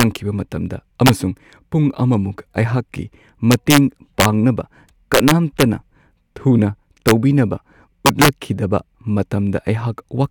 ꯆꯪꯈꯤꯕ ꯃꯇꯝꯗ ꯑꯃꯁꯨꯡ ꯄꯨꯡ ꯑꯃꯃꯨꯛ ꯑꯩꯍꯥꯛꯀꯤ ꯃꯇꯦꯡ ꯄꯥꯡꯅꯕ ꯀꯅꯥꯝꯇꯅ ꯊꯨꯅ ꯇꯧꯕꯤꯅꯕ ꯎꯠꯂꯛꯈꯤꯗꯕ ꯃꯇꯝꯗ ꯑꯩꯍꯥꯛ